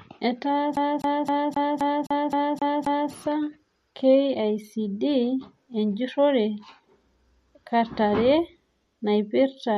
Etaasa KICD enjurorre kat are naipirta